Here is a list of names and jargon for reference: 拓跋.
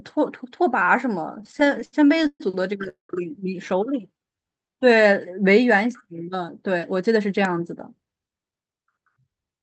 拓拓拓跋什么鲜鲜卑族的这个领领首领对为原型的，对我记得是这样子的。